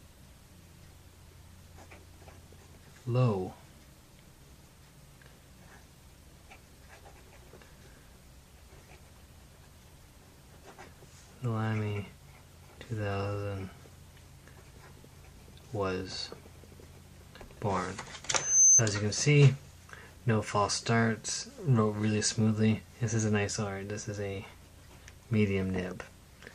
low. Allow 2000 was born. So as you can see, no false starts, wrote really smoothly. This is a nice art. This is a medium nib.